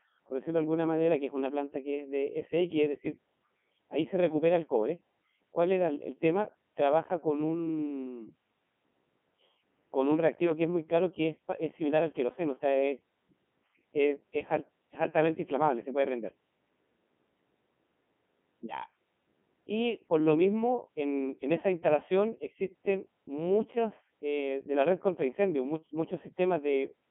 por decirlo de alguna manera, que es una planta que es de S SX, es decir, ahí se recupera el cobre. ¿Cuál era el, el tema? Trabaja con un, con un reactivo que es muy caro, que es, pa- es similar al queroseno, o sea, es, es, es al- es altamente inflamable, se puede prender. Ya. Y por lo mismo, en, en esa instalación existen muchas eh, de la red contra incendios, mu- muchos sistemas de